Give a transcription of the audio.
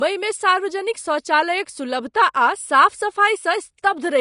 मुम्बइमे सार्वजनिक शौचालयक सुलभता आ साफ सफाइसँ स्तब्ध